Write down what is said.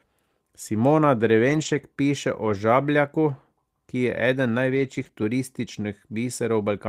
Simona Drevenšek piše o Žabljaku, ki je eden največjih turističnih biserov